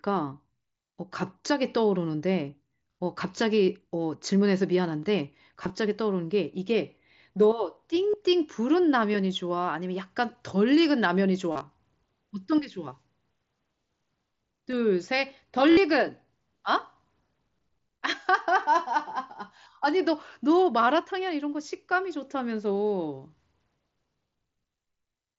어, 갑자기 떠오르는데, 어, 갑자기 어, 질문해서 미안한데, 갑자기 떠오르는 게 이게 너 띵띵 부른 라면이 좋아? 아니면 약간 덜 익은 라면이 좋아? 어떤 게 좋아? 둘, 셋, 덜 익은! 아? 아니, 너, 너 마라탕이나 이런 거 식감이 좋다면서.